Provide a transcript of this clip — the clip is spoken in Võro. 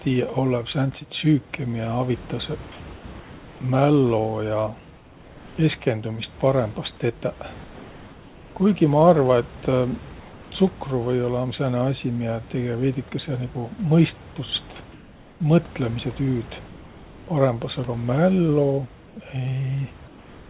tiiäq ollõv sääntsit süüke, miä avitasõq mällo ja keskendümist parõmbas tetäq. Kuigi ma arva, et tsukru või-ollaq um sääne asi, miä tege veidükese nigu mõistust, mõtlõmisõ tüüd parõmbas. Aga mällo, ei